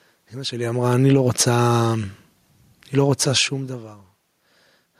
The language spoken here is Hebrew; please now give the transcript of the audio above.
אמא שלי אמרה, אני לא רוצה, אני לא רוצה שום דבר.